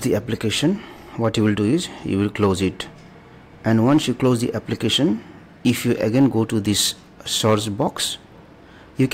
the application what you will do is you will close it and once you close the application if you again go to this search box you